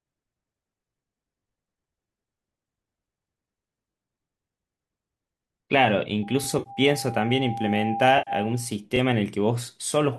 Claro, incluso pienso también implementar algún sistema en el que vos solo